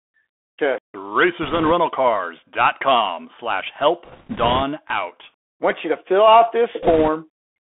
to racersandrentalcars.com slash help Don out. I want you to fill out this form,